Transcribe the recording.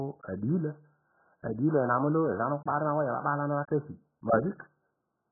po adila. Adiila enam olo ezo bho ana ukpaari ma wire bho abaal ana aki asi naadigh